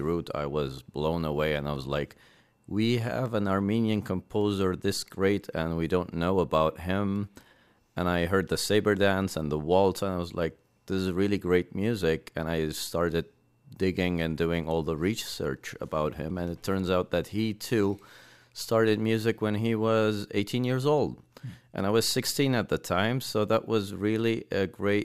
Beirut, I was blown away and I was like, we have an Armenian composer this great and we don't know about him. And I heard the saber dance and the waltz, and I was like, this is really great music. And I started digging and doing all the research about him. And it turns out that he too started music when he was 18 years old. Hmm. And I was 16 at the time. So that was really a great